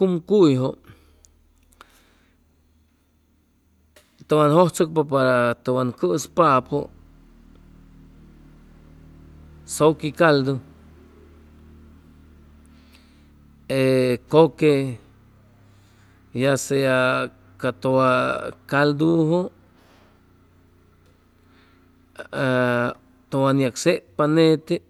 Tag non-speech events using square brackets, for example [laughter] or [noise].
cumcuyjʉ tʉwan jʉjchʉcpa para tʉwan cʉspapʉ zʉqui caldu e kʉque ya sea ca [hesitation] caldujʉ a tʉwn yag setpa nete